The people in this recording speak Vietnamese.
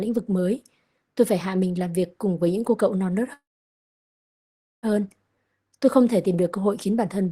lĩnh vực mới. Tôi phải hạ mình làm việc cùng với những cô cậu non nớt hơn. Tôi không thể tìm được cơ hội khiến bản thân